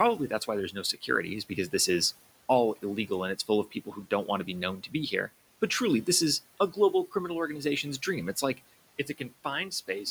Probably that's why there's no security, is because this is all illegal and it's full of people who don't want to be known to be here. But truly, this is a global criminal organization's dream. It's like it's a confined space